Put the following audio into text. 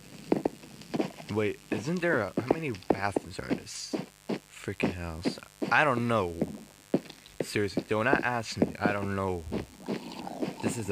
Wait, isn't there a. How many bathrooms are in this freaking house? I don't know. Seriously, don't ask me. I don't know. This is